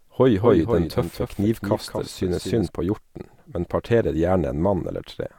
Hoi-hoi, den tøffe knivkaster synes synd på hjorten, men parterer gjerne en mann eller tre.